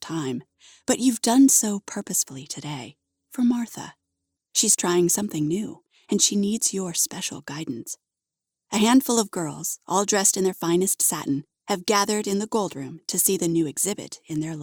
time, but you've done so purposefully today for Martha. She's trying something new, and she needs your special guidance. A handful of girls, all dressed in their finest satin, have gathered in the Gold Room to see the new exhibit in their